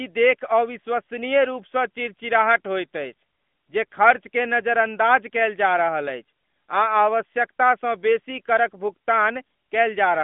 देखि अविश्वसनीय रूप सँ चिड़चिड़ाहट होइत अछि जे खर्च केँ नजरअंदाज कयल जा रहल अछि आ आवश्यकतासँ बेसी कर क भुगतान कयल जा